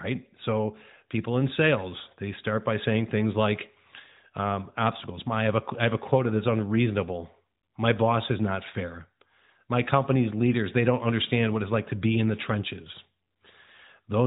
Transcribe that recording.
right? So people in sales they start by saying things like um, obstacles. My I have a I have a quota that's unreasonable. My boss is not fair. My company's leaders they don't understand what it's like to be in the trenches. Those